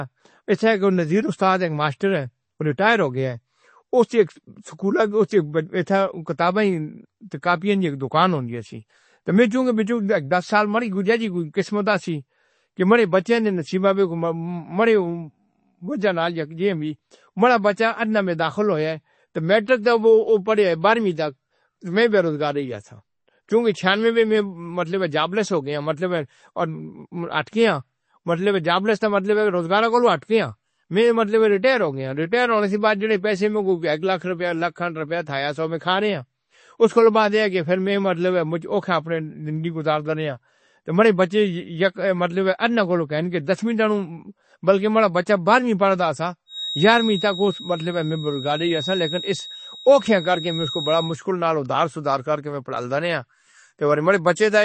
ایتھے اک مثال اُستاد، اک ماسٹر اے۔ او ریٹائر ہو گیا اے۔ اُسنوں اک سکول، اُسنوں اک پیٹھ۔ کتاباں تے کاپیاں جی اک دکان ہونی سی۔ تے میں جو بیچوں بیچ دس سال مری ہوئی جیسی کوئی قسم اے، ایسی کہ مرے بچے نصیب کو مرے بچے نال یا جیئے وچ۔ مرا بچہ انّا وچ داخل ہو گیا تو میٹرک تو او پڑھے۔ باروے تک میں بیروزگار ہو گیا سی۔ چُنکہ وچ مطلب جابلس ہو گئے نیں۔ مطلب اٹک گیا مطلب جابلس تو مطلب روزگار کو اٹکے نیں۔ میں مطلب ریٹائر ہو گیا۔ ریٹائر ہون دے بعد جو پیسے مینوں گو اک لکھ روپے لکھاں روپے آئے سو میں کھا رہیا واں۔ اُس دے بعد ایہ کے فیر میں مطلب مینوں اُوکھا اپنی زندگی گزار دینی اے۔ تے میرے بچے یک مطلب انّا کو آکھن گے 10ویں تک، بلکہ ساڈا بچہ باروے پڑھ رہیا سی۔ گیاروے تک اُس مطلب وچ برکت سی۔ لیکن ایس اُوکھیا کر کے میں اُسنوں وڈی مشکل نالے دار سنوار کر کے پڑھا لیندا سی۔ میرے بچے